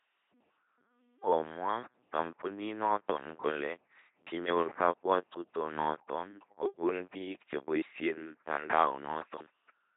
Komwaa kompuninoton kole kinyor kobwotutonoton kumbun biik cheboisien mtandaomoton.